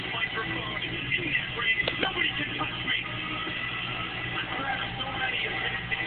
microphone, in that ring, nobody can touch me. I've grabbed so many of this